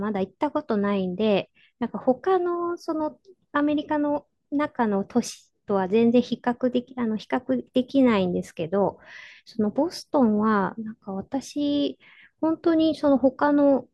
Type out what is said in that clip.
まだ行ったことないんで、なんか他の、その、アメリカの中の都市とは全然比較でき、あの、比較できないんですけど、そのボストンは、なんか私、本当にその他の